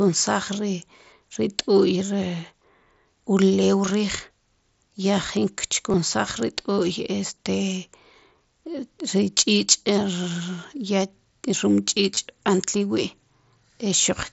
kchkunsaaj ri t'u'y ri ulew riij ya jin kchkunsaaj ri t'u'y este ri ch'ich' rum ch'iich b'antil wi' xuq